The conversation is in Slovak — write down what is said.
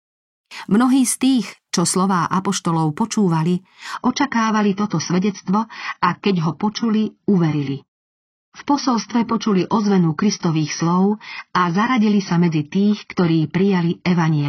Mnohí z tých, čo slová apoštolov počúvali, očakávali toto svedectvo a keď ho počuli, uverili. V posolstve počuli ozvenu Kristových slov a zaradili sa medzi tých, ktorí prijali evanielium.